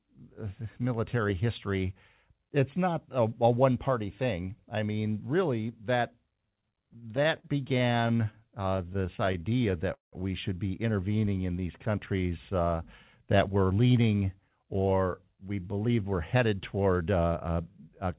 military history, it's not a, a one-party thing. I mean, really, that that began uh, this idea that we should be intervening in these countries uh, that were leading or we believe were headed toward uh, a